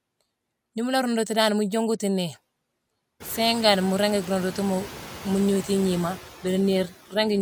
Ni mu la ruundutu dan, mu jongutini siigane mu ringi ruundutu mu-mu gnootu igniima, mbiri niir ringi